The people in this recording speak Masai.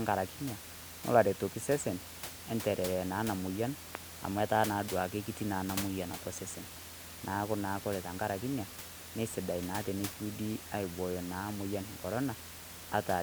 nkaraki ina ,nelo aretoki sesen ataarare naa ina moyian, amu etaa naa duake kiti ena moyian atua sesen. neeku naa ore tenakaraki ina nasidai naa tenikiudi aibooyo naa moyian e corona ,ata